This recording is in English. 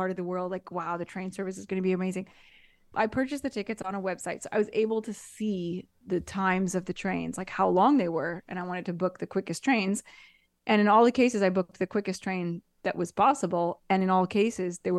of the world, like, wow, the train service is going to be amazing. I purchased the tickets on a website, so I was able to see the times of the trains, like how long they were, and I wanted to book the quickest trains. And in all the cases, I booked the quickest train that was possible, and in all cases, they were